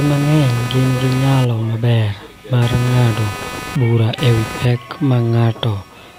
mang�eny gin gi nyalo maber mar ng�ado bura e wi pek ma ng�ato